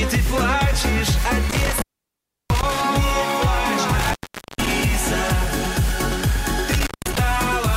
ты плачешь, а Не плачь, Алиса Ты стала